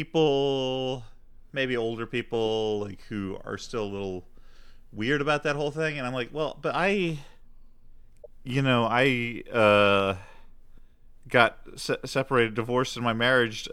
people, maybe older people, like who are still a little weird about that whole thing, and I'm like, well, but I, you know, I uh, got se- separated, divorced in my marriage.